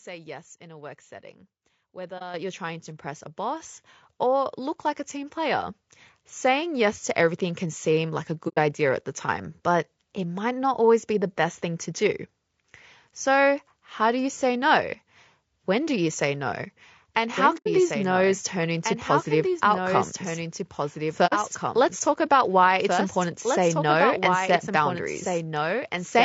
say yes in a work setting, whether you're trying to impress a boss or look like a team player. Saying yes to everything can seem like a good idea at the time, but it might not always be the best thing to do. So, how do you say no? When do you say no? And how can these no's turn into positive outcomes? First, let's talk about why it's important to say no and set boundaries.